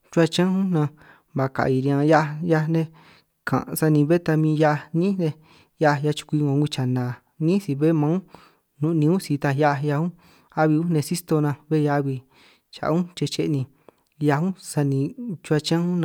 chuhua chiñán únj nan ba ka'i riñan 'hia'aj 'hiaj nej kan', sani bé ta min hia'aj níin nej hia'aj 'hiaj chukwi 'ngo ngwii chana níin si bé maan únj nun níin únj si itaj hia'aj 'hiaj únj, abi únj nej sí stoo nan bé ñan abi xa' únj chej che' 'hiaj únj, sani chuhua chiñán